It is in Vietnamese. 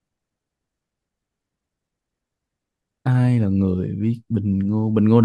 ai là người viết Bình Ngô Bình Ngô